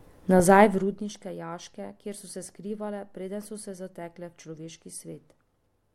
Nazaj v rudniške jaške, kjer so se skrivale, preden so se zatekle v človeški svet?